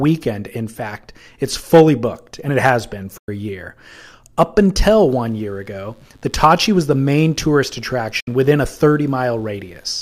weekend, in fact, it's fully booked, and it has been for a year. Up until one year ago, the Tachi was the main tourist attraction within a 30 mile radius.